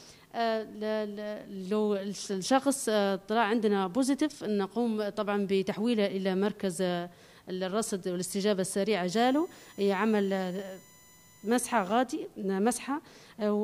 آه، لو الشخص آه، طلع عندنا بوزيتيف نقوم طبعا بتحويله الى مركز الرصد والاستجابه السريعه جالو يعمل مسحه غادي مسحه